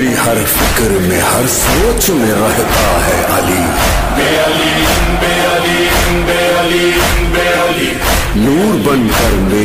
हर फिक्र में हर सोच में रहता है अली नूर बनकर